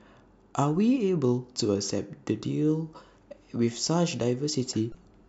are we able to accept the deal with such diversity